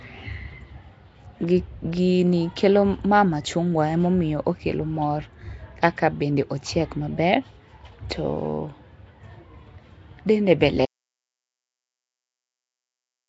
Gini kelo ma machungwa, emomiyo okelo mor kaka bende ochiek maber to dende be ler.